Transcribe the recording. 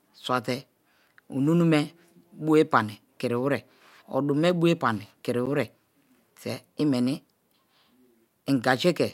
swate onunu buwe pani kiriwere i aji ke